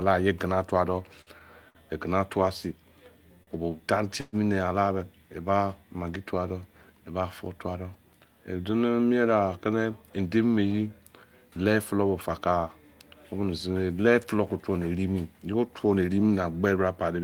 alaye egina tuwa do egina tuwa sin o bo dire timi alame e ba mappi tuwa de, eba fou tuwade ezine mien da ke ne indi mili le flo bo ba far ka, le flo ke tuwu ne eri mi egbe bra pade